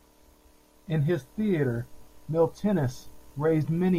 In his theatre Miltinis raised many